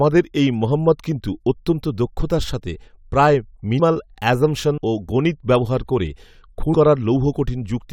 আমাদের এই মোহাম্মদ কিন্তু অত্যন্ত দক্ষতার সাথে প্রায় মিনিমাল অ্যাসাম্পশন ও গণিত ব্যবহার করে খুন করার লৌহকঠিন যুক্তি